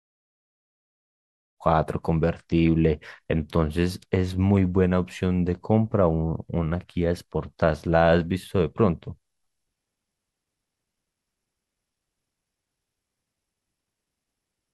dos otras veces cuatro por cuatro convertible. Entonces es muy buena opción de compra un- una Kia Sportage. ¿La has visto de pronto?